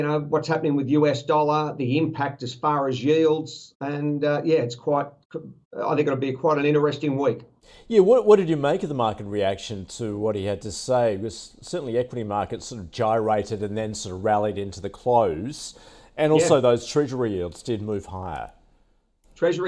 know, what's happening with US dollar, the impact as far as yields, and uh, yeah, it's quite. I think it'll be quite an interesting week. Yeah, what, what did you make of the market reaction to what he had to say? Because certainly equity markets sort of gyrated and then sort of rallied into the close, and also yeah. those treasury yields did move higher. Treasury